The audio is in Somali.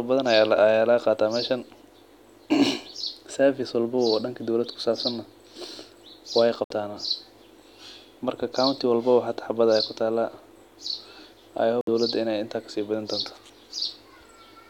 badha ayaa lagaqata meeshan service walbaba oo danka dowlad kusaabsan neh wey qabtaana. Marka county walbaba hal xabad ayaa kutaala , i hope dowlada in ey intan kasibadhini doonto.